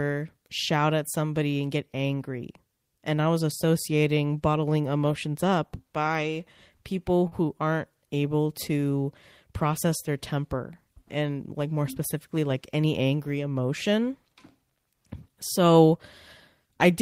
shout at somebody and get angry and I was associating bottling emotions up by people who aren't able to process their temper and like more specifically like any angry emotion. So I